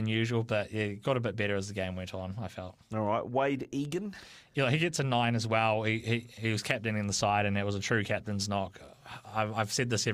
usual, but yeah, it got a bit better as the game went on. I felt. All right, Wayde Egan. Yeah, he gets a nine as well. He he, he was in the side, and it was a true captain's knock. I've, I've said this